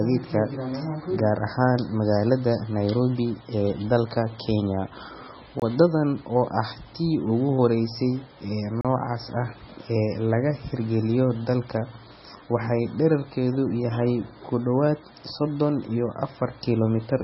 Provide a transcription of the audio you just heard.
gaadiidka, gaar ahaan magaalada Nairobi ee dalka Kenya. Wadadan oo ah tii ugu horreysay ee noocaas ah ee laga hirgeliyo dalka, waxay dhererkeedu yahay ku dhowaad sodon iyo afar kiiloomitir